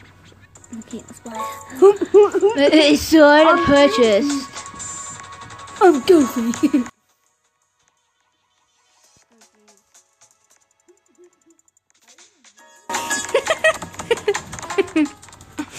Okay, let's buy it. it should I'm purchase. I'm goofy.